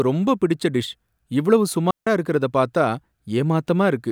ரொம்பப் பிடிச்ச டிஷ் இவ்வளவு சுமாரா இருக்குறத பாத்தா ஏமாத்தமா இருக்கு.